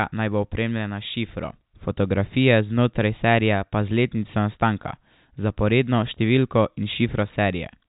naj bo opremljena s šifro, fotografije znotraj serije pa z letnico nastanka, zaporedno številko in šifro serije.